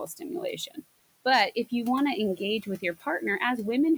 stimulation. But if you want to engage with your partner, as women